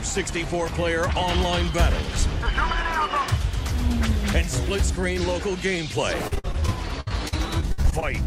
64-player online battles and split-screen local gameplay. Fight